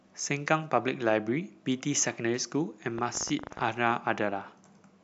Sengkang Public Library Beatty Secondary School and Masjid An Nahdhah